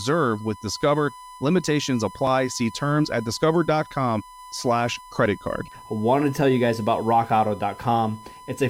deserve with Discover. Limitations apply. See terms at discover.com slash credit card. I wanted to tell you guys about rockauto.com. It's a